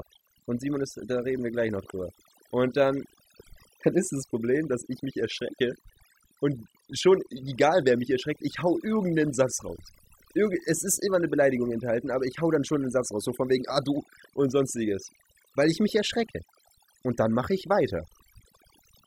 Und Simon ist, da reden wir gleich noch drüber. Und dann, dann ist das Problem, dass ich mich erschrecke. Und schon, egal wer mich erschreckt, ich hau irgendeinen Satz raus. Irgend, es ist immer eine Beleidigung enthalten, aber ich hau dann schon einen Satz raus, so von wegen, ah du und sonstiges. Weil ich mich erschrecke. Und dann mache ich weiter.